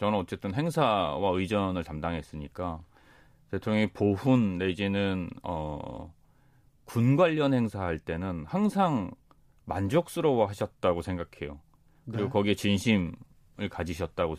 저는 어쨌든 행사와 의전을 담당했으니까 대통령이 보훈 내지는 어, 군 관련 행사할 때는 항상 만족스러워 하셨다고 생각해요. 그리고 네. 거기에 진심을 가지셨다고